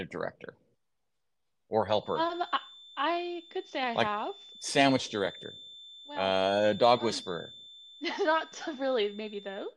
of director or helper? Um, I, could say I like have sandwich director, well, uh, dog um, whisperer not really maybe those.